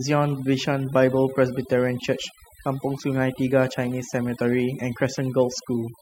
Zion Bishan Bible Presbyterian Church Kampong Sungai Tiga Chinese Cemetery and Crescent Girls' School